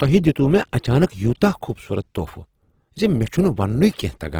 توہِہ دِیُت وُہ مے اچانک یوتاہ خوبصورت تحفہٕ زِ مےٚ چھُنہ وننُے کیٚنہہ تگان۔